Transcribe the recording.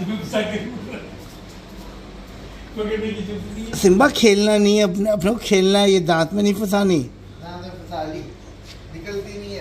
Simba खेलना नहीं है अपने अपने को खेलना है ये दांत में नहीं फंसानी